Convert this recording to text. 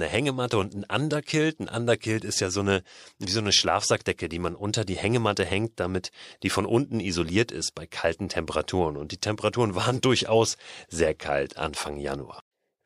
Hängematte und ein Underkilt. Ein Underkilt ist ja so eine, wie so eine Schlafsackdecke, die man unter die Hängematte hängt, damit die von unten isoliert ist bei kalten Temperaturen. Und die Temperaturen waren durchaus sehr kalt Anfang Jahr. Januar.